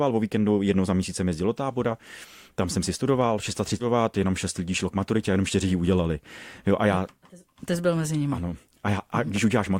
o víkendu jednou za měsíc jsem jezdil do tábora, tam jsem si studoval, 630 studovat, jenom 6 lidí šlo k maturitě a jenom 4 ji udělali. Jo, a já... Ty jsi byl mezi nimi. Ano, a, já, a když uděláš